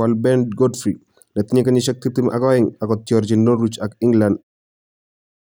koal Ben Godfrey netinye kenyisiek tiptem ak oeng akotiorchin Norwich ak England eng poundishek che